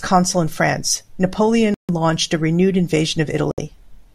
consul in France, Napoleon launched a renewed invasion of Italy.